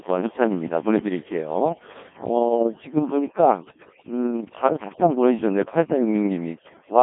협찬입니다. 보내드릴게요. 어, 지금 보니까 음, 바로 답장 보내주셨네 8466님이. 와,